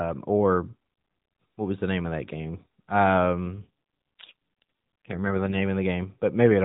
um, or what was the name of that game? Um, can't remember the name of the game, but maybe it'll